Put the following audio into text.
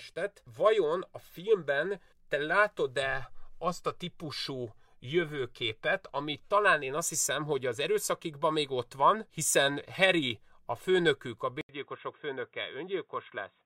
testet, vajon a filmben te látod-e azt a típusú jövőképet, amit talán én azt hiszem, hogy az erőszakikban még ott van, hiszen Harry a főnökük, a bérgyilkosok főnöke öngyilkos lesz,